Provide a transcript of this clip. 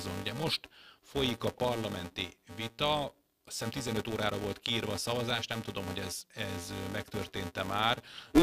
Ugye most folyik a parlamenti vita, azt hiszem 15 órára volt kiírva a szavazás, nem tudom, hogy ez, ez megtörtént-e már.